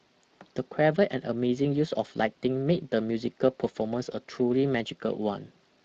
the clever and amazing use of lighting made the musical performance a truly magical one